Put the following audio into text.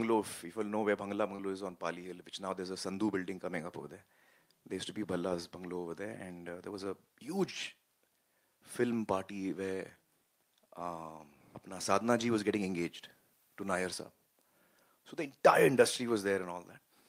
Bungalow, if people know where Bhalla Bungalow is on Pali Hill, which now there's a Sandhu building coming up over there. There used to be Bhalla's bungalow over there, and uh, there was a huge film party where um, Apna ji was getting engaged to Nair Saab. So the entire industry was there and all that.